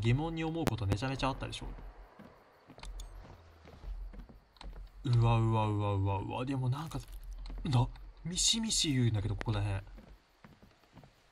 疑問に思うことめちゃめちゃあったでしょ。うわうわうわうわうわ。でもなんか、な、ミシミシ言うんだけど、ここら辺。